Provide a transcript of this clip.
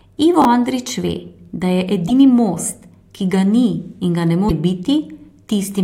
Ivo Andrić ve, da je edini most, ki ga ni in ga ne more biti, tisti